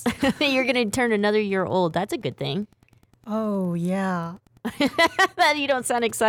You're gonna turn another year old. That's a good thing. Oh yeah. that you don't sound excited